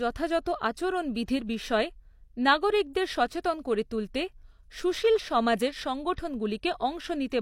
যথাযথ আচরণবিধির বিষয়ে নাগরিকদের সচেতন করে তুলতে সুশীল সমাজের সংঠনগুলিকে অংশ নিতে